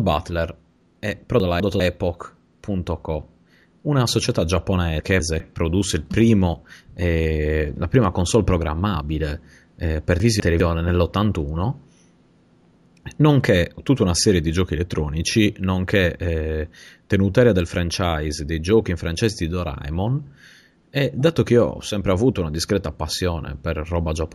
Butler è prodotto dalla Epoch.co una società giapponese che produsse primo, eh, la prima console programmabile eh, per televisione nell'81, nonché tutta una serie di giochi elettronici, nonché eh, tenuteria del franchise, dei giochi in francese di Doraemon. E dato che io ho sempre avuto una discreta passione per roba